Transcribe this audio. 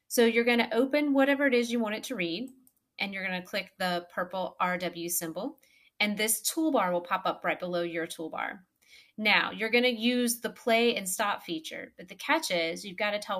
So you're going to open whatever it is you want it to read, and you're going to click the purple RW symbol. And this toolbar will pop up right below your toolbar. Now, you're going to use the play and stop feature, but the catch is you've got to tell